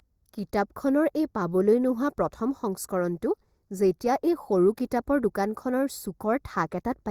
কিতাপখনৰ এই পাবলৈ নোহোৱা প্ৰথম সংস্কৰণটো যেতিয়া এই সৰু কিতাপৰ দোকানখনৰ চুকৰ থাক এটাত